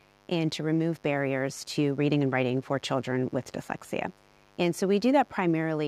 and to remove barriers to reading and writing for children with dyslexia. And so we do that primarily